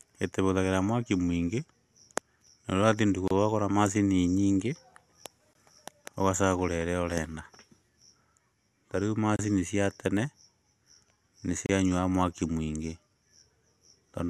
ĩtĩbũthagĩra mwaki mũingĩ, norathiĩ nduka ũgakora macini nyingĩ ũgacagũra irĩa ũrenda, ta rĩu macini cia tene nĩcianyuaga mwaki mũingĩ, tondũ